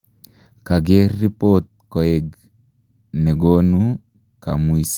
kager ripoot koeg negonu kamuiseet